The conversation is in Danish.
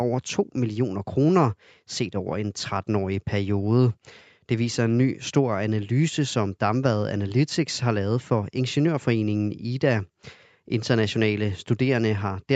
over 2 millioner kroner, set over en 13-årig periode. Det viser en ny stor analyse, som Damvad Analytics har lavet for Ingeniørforeningen IDA. Internationale studerende har